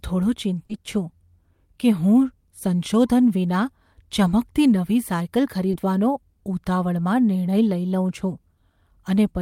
થોડો ચિંતિત છું કે હું સંશોધન વિના ચમકતી નવી સાયકલ ખરીદવાનો ઉતાવળમાં નિર્ણય લઈ લઉં છું અને